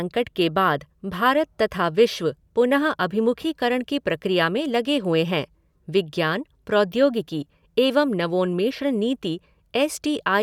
संकट के बाद भारत तथा विश्व पुनःअभिमुखीकरण की प्रक्रिया में लगे हुए हैं, विज्ञान, प्रौद्योगिकी एवं नवोन्मेषण नीति एस टी आई